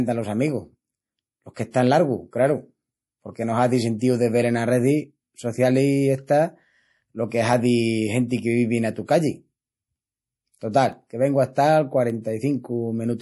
andan los amigus. Los qu'están largu, craru, porque no hazi sentíu de vel enas redis socialis estas lo que hazi genti que vivi ena tu calli. Total, que vengu a estal quarenta-i-cincu menutus